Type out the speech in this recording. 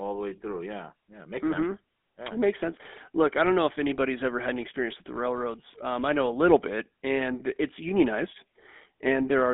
all the way through. Yeah, yeah, makes mm-hmm. sense. Yeah. It makes sense. Look, I don't know if anybody's ever had any experience with the railroads. Um, I know a little bit, and it's unionized, and there are